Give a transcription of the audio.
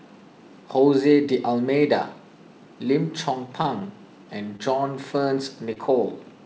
Jose D'Almeida Lim Chong Pang and John Fearns Nicoll